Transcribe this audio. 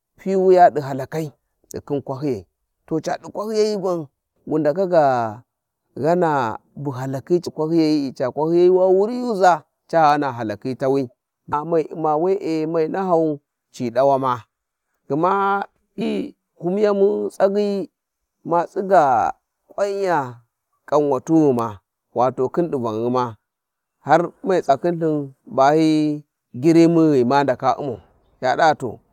fiwiya di halakai ghi khin kwahyiyai to cadi kwahyiyayi gwan wu ndaka ga ghana bu halakhi cadi kwahyiyai, ca kwahyiya wa wuriyuza ca ghana halakhi rawi gma ma u`ma we'e mai nahau ci dawama, gma hi kumiyami tsagyi ma tsiga kwanya kan wahu ghuma wato khin divanghuma har mai Khin thin ba hi girimu ghi ma ndaka u'mau yada to.